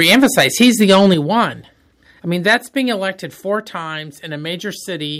reemphasize he's the only one. I mean, that's being elected four times in a major city.